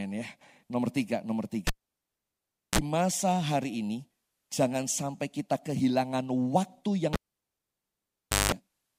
ya. Nomor tiga, nomor tiga. masa hari ini, Jangan sampai kita kehilangan waktu yang tiga.